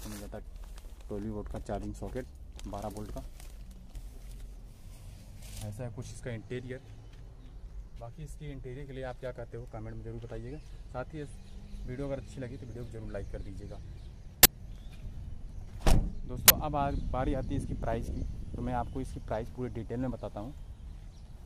मिल जाता है twelve volt का चार्जिंग सॉकेट बारह वोल्ट का ऐसा है कुछ इसका इंटीरियर बाकी इसके इंटीरियर के लिए आप क्या कहते हो कमेंट में ज़रूर बताइएगा साथ ही वीडियो अगर अच्छी लगी तो वीडियो को ज़रूर लाइक कर दीजिएगा दोस्तों अब आ बारी आती है इसकी प्राइस की तो मैं आपको इसकी प्राइस पूरी डिटेल में बताता हूँ